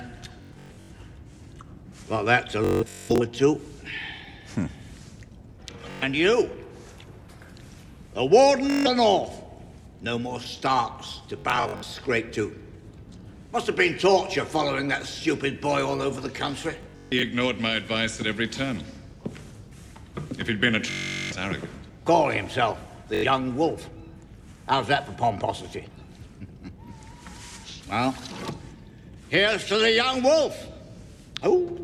Got that to look forward to. And you, the Warden the North. No more Starks to bow and scrape to. Must have been torture following that stupid boy all over the country. He ignored my advice at every turn. If he'd been a trifle arrogant. Call himself the young wolf. How's that for pomposity? well, here's to the young wolf